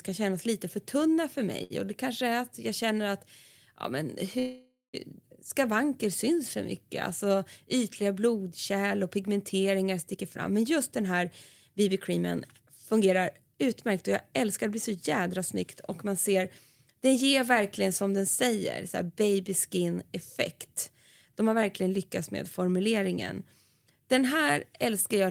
kan kännas lite för tunna för mig och det kanske är att jag känner att ja, men, skavanker syns för mycket. Alltså ytliga blodkärl och pigmenteringar sticker fram. Men just den här BB-creamen fungerar utmärkt och jag älskar det. blir så jädra snyggt och man ser den ger verkligen som den säger så här baby skin effekt. De har verkligen lyckats med formuleringen. Den här älskar jag